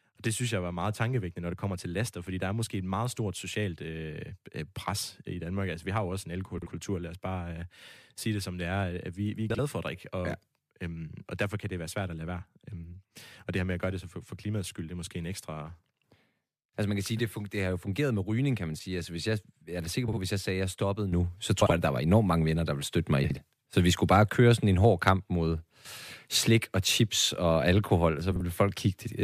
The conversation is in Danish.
Og det synes jeg var meget tankevækkende, når det kommer til laster, fordi der er måske et meget stort socialt øh, øh pres i Danmark. Altså, vi har jo også en alkoholkultur, lad os bare øh, sige det som det er, øh, at vi, vi er glade for at drikke, og, ja. øhm, og derfor kan det være svært at lade være. Øhm, og det her med at gøre det så for, for klimaets skyld, det er måske en ekstra Altså man kan sige, det, fun- det har jo fungeret med rygning, kan man sige. Altså hvis jeg, jeg er da sikker på, at hvis jeg sagde, at jeg stoppede nu, så tror jeg, at der var enormt mange venner, der ville støtte mig i det. Så vi skulle bare køre sådan en hård kamp mod slik og chips og alkohol, så vil folk kigge